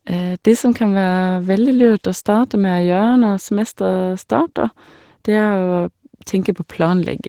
Det som kan være veldig lurt å starte med å gjøre når semesteret starter, det er å tenke på planlegging.